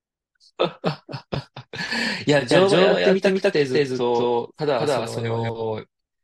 いや、乗馬やってみたくてずっと、ただ、そのよ、